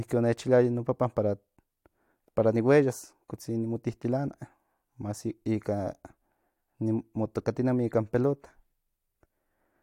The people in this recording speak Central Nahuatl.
niki o nech iliaya innno papan para ni hueyas kotzin ni mo titilana más ika ni mo tokatinemin ikan pelota